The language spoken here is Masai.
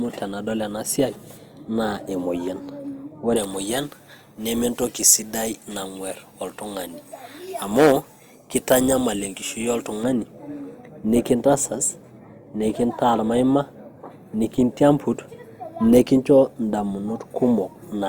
tenadol enasiai, naa emoyian. Ore emoyian, nementoki sidai nang'uer oltung'ani. Amu kitanyamal enkishui oltung'ani, nikintasas, nikintaa ormaima, nikintiambut, nikincho indamunot kumok